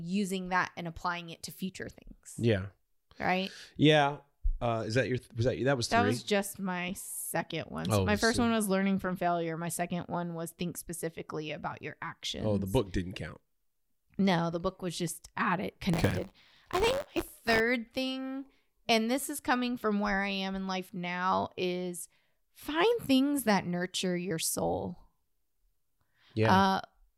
using that and applying it to future things. Yeah. Right? Yeah, uh, is that your was that that was three? That was just my second one. So oh, my first so. one was learning from failure. My second one was think specifically about your actions. Oh, the book didn't count. No, the book was just added connected. Okay. I think my third thing, and this is coming from where I am in life now, is find things that nurture your soul. Yeah. Uh,